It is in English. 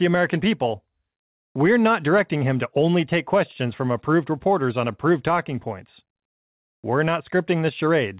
the American people. We're not directing him to only take questions from approved reporters on approved talking points. We're not scripting this charade,